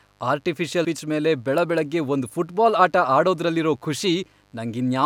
artificial pitch ಮೇಲೆ ಬೆಳಬೆಳಗ್ಗೆ ಒಂದ್ ಫುಟ್ಬಾಲ್ ಆಟ ಆಡೋದ್ರಲ್ಲಿರೋ ಖುಷಿ ನಂಗಿನ್ಯಾವ್ದ್ರಲ್ಲೂ